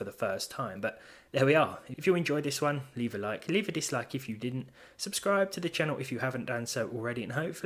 the first time, but there we are. If you enjoyed this one, leave a like, leave a dislike if you didn't, subscribe to the channel if you haven't done so already, and hopefully